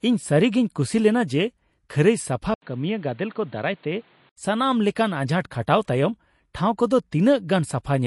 ᱤᱧ ᱥᱟᱹᱨᱤᱜᱤᱧ ᱠᱩᱥᱤ ᱞᱮᱱᱟ ᱡᱮ ᱠᱷᱟᱹᱨᱟᱹᱭ ᱥᱟᱯᱷᱟ ᱠᱟᱹᱢᱤᱭᱟᱹ ᱜᱟᱫᱮᱞ ᱠᱚ ᱫᱟᱨᱟᱭᱛᱮ ᱥᱟᱱᱟᱢ ᱞᱮᱠᱟᱱ ᱟᱡᱷᱟᱴ ᱠᱷᱟᱴᱟᱣ ᱛᱟᱭᱚᱢ ᱴᱷᱟᱣ ᱠᱚᱫᱚ ᱛᱤᱱᱟᱹᱜ ᱜᱟᱱ ᱥᱟᱯᱷᱟ